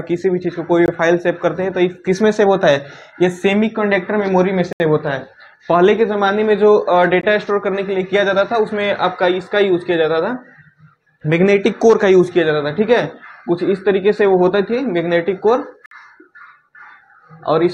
किसी भी चीज़ को कोई भी फाइल सेव करते हैं तो ये किस में सेव होता है ये सेमीकंडक्टर मेमोरी में सेव होता है पहले के ज़माने में जो डेटा स्टोर करने के लिए किया जाता था उसमें आपका इसका यूज़ किया जाता था मैग्नेटिक कोर का यूज़ किया जाता था ठीक है कुछ इस तरीके से वो होता थी मैग्नेटिक कोर और